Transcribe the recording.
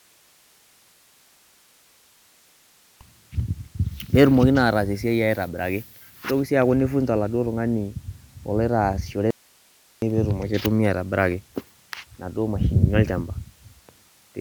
peetumoki naa aatas esiai aitobiraki neitoki sii ayaku nii funza oladuo tung'ani oloito aasishore peetumoki ai tumia aitobiraki inaduo mashinini olchampa